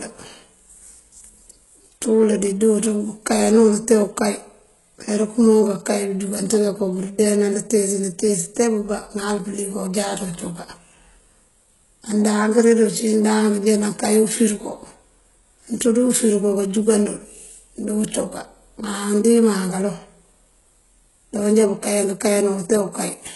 Këënţúwul dí dúuţ unkáyan uwul tee unkáy. Uler ukëëmunk akáy, bëënjúnkan ţí káanko puri bundeena bëëntis bëëntis tee mëëmbá ŋal pëlí koojáaţ uncoká. Andáank uncí ndáank të náankáyi ufurigo. Núuţú dí ufurigo këënjúnkaŋdun, dúuwi coká. Maa undímaa kaloŋ, bëënjoonjá bëëndo búunkáyan këëkáyan uwël tee unkáy